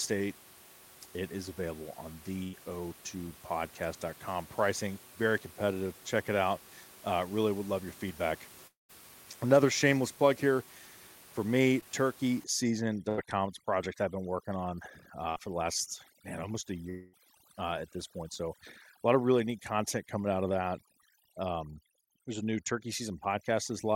state, it is available on the o2podcast.com. Pricing very competitive. Check it out. Uh, really would love your feedback. Another shameless plug here for me, turkeyseason.com. It's a project I've been working on uh, for the last, man, almost a year uh, at this point. So a lot of really neat content coming out of that. Um, there's a new turkey season podcast is live.